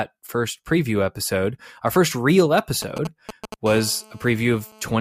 first preview episode, our first real episode was a preview of